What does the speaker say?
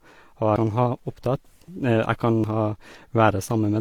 Og kan ha opptatt jeg kan ha være sammen med